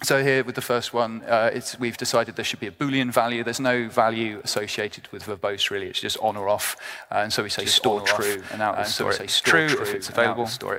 so here with the first one, uh, we've decided there should be a Boolean value. There's no value associated with verbose, really. It's just on or off. Uh, and so we say store true, and now it will store it as true if it's available, or